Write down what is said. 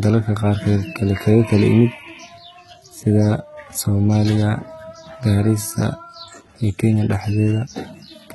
daalalka qaar ka kala